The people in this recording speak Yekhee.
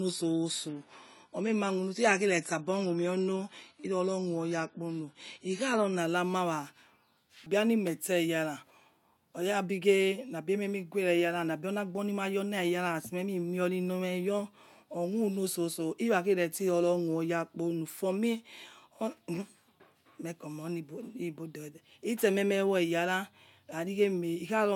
sotso or mema who uno irakhresagbo womeouno iroro mhoyakpo uno ikha rona ra̱ ma̱ wa bia ani metse eyara oya bi ghe na be memi gu̱ wereheyara na bi o̱ na agbor ni ma yor na eyara ni me mi mioror wo̱ uno̱ sotso irakhe re tse ro ro wo oya kpo uno for me me comot ibo odere itsemeh memeh wo eyara rarikhemeh